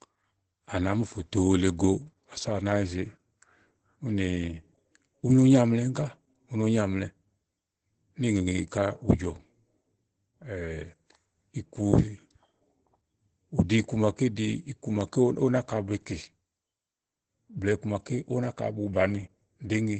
à nàáa mu ùfù tòo, ása à nàáa yizee, úni u no nyaàmlɛmi ká, u no nyaàmlɛ. Níìŋeŋe ká ùú jɔ, iku, ù ɖi iku maké ɖi iku màa ówo náka be kè blɛ̀ɛ íku maké ówo náka bu bàni ɖèé ge.